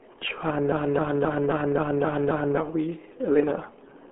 Chua Nam Wah Elena